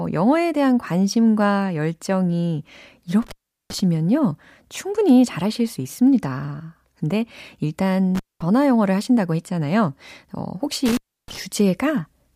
영어에 대한 관심과 열정이 이렇게나 있으시면요. 충분히 잘하실 수 있습니다. 근데 일단 전화 영어를 하신다고 했잖아요. 어, 혹시 주제가